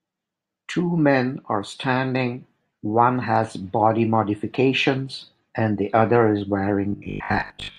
Two men are standing one has body modifications and the other is wearing a hat.